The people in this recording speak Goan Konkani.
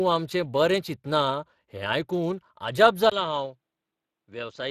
आमचें बरें चिंतना हें आयकून आजाप जालां हांव वेवसायीक